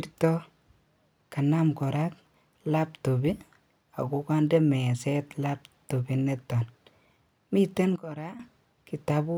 birto kanam koraa laptop ii akokonde meset laptop initon, miten koraa kitabushek